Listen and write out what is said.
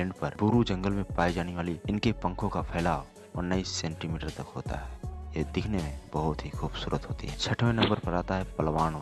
पर बुरू जंगल में पाई जाने वाली इनके पंखों का फैलाव उन्नीस सेंटीमीटर तक होता है ये दिखने में बहुत ही खूबसूरत होती है छठवें नंबर पर आता है पलवान